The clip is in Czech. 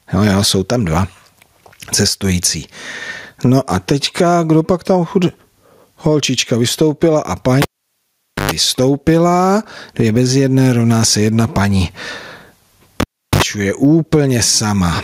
Jo, no, jo, jsou tam dva cestující. No a teďka, kdo pak tam chud... Holčička vystoupila a paní, vystoupila, dvě bez jedné rovná se jedna paní. Pokračuje úplně sama.